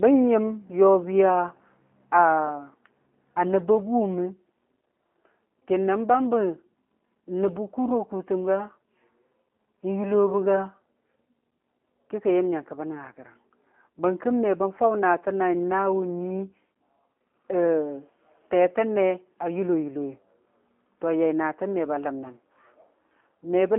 bən yəm yobiya a nəb ba buuwʊmi, kə nəm bambə nəb bə kuuro kuutəm ga, n'yullobə ga, ki kən yəm nyəngkə bən nəngnga gərəng, bəng kə me bən Far naatə na naawu nyuii tee tən nee a yullo yulloi, to yai naatə me ba ləmnən, me